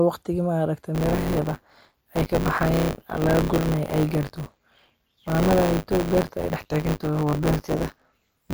waqtigii maareegta miraheda ay ka baxaayeen alla guriney ay gaarto. Maamadan iyo beerta dhex taagantoo waa beertyada